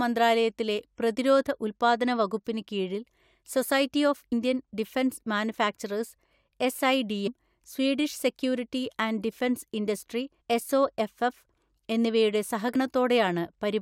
മന്ത്രാലയത്തിലെ പ്രതിരോധ ഉത്പാദന വകുപ്പിന് കീഴിൽ, society of Indian defence manufacturers (S I D M), Swedish security and defence industry (S O F F) എന്നിവയുടെ സഹകരണത്തോടെയാണ്